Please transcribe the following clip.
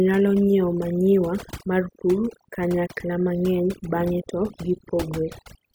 nyalo nyiewo manyiwa mar pur kanyakla mang'eny bang'e to gipogre